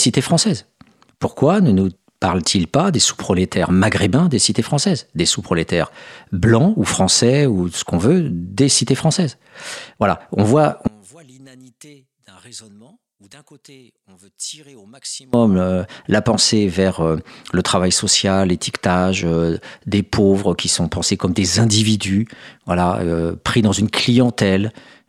cités françaises Pourquoi ne nous parle-t-il pas des sous-prolétaires maghrébins des cités françaises, des sous-prolétaires blancs ou français ou ce qu'on veut des cités françaises Voilà, on voit, on voit l'inanité d'un raisonnement où d'un côté, on veut tirer au maximum euh, la pensée vers euh, le travail social, l'étiquetage euh, des pauvres qui sont pensés comme des individus, voilà, pris dans une clientèle